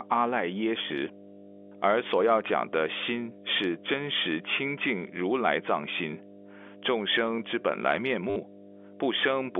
阿赖耶识，而所要讲的心是真实清净如来藏心，众生之本来面目，不生不